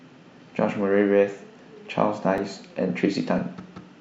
George Murray Reith Charles Dyce and Tracey Tan